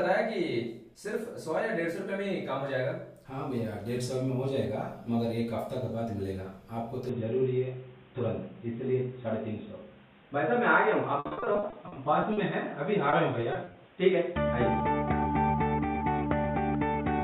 बताया कि सिर्फ सौ या डेढ़ सौ रुपये में काम हो जाएगा हाँ भैया डेढ़ सौ में हो जाएगा मगर एक हफ्ता के बाद मिलेगा आपको तो जरूरी है तुरंत इसलिए साढ़े तीन सौ भाई साहब मैं आ गया हूँ आप कहाँ पर हो हम पास में हैं अभी आ रहे हैं भैया ठीक है आइए